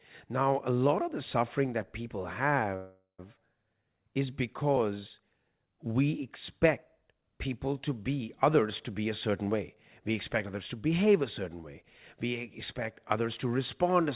Now, a lot of the suffering that people have is because we expect people to be, others to be a certain way. We expect others to behave a certain way. We expect others to respond a